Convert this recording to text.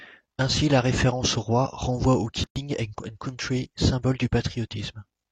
Ainsi la référence au roi renvoie au King and Country, symbole du patriotisme.